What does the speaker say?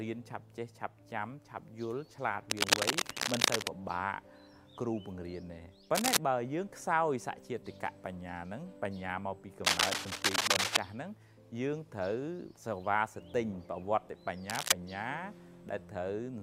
រៀនឆាប់ចេះឆាប់ចាំ ឆាប់យល់ឆ្លាតវាងវៃមិនសូវពិបាកគ្រូបង្រៀនទេប៉ុន្តែបើយើងខ្សោយសច្ចេតិកបញ្ញាហ្នឹងបញ្ញាមកពីកំណើតសម្ពីបុណ្យចាស់ហ្នឹងយើងត្រូវសវាសតិញប្រវត្តិបញ្ញាបញ្ញា ដែលត្រូវន